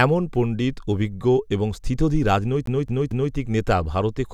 এমন পণ্ডিত অভিজ্ঞ এবংস্থিতধী রাজনৈতিক নেতা ভারতে